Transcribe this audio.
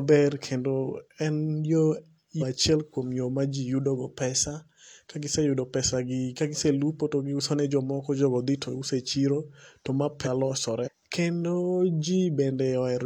ber kendo en achiel kuom yoo ma jii yudogo pesa. Ka giseyudo pesa gi kagiselupo to giuso ne jomoko jogo dhi to uso e chiro to ma losore. Kendo jii bende ohero